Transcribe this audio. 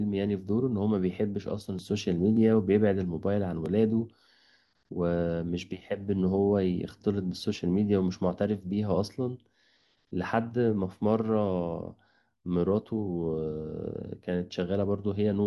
يعني في دوره ان هو ما بيحبش اصلا السوشيال ميديا وبيبعد الموبايل عن ولاده ومش بيحب ان هو يختلط بالسوشيال ميديا ومش معترف بيها اصلا لحد ما في مرة مراته آه، كانت شغالة برضو هي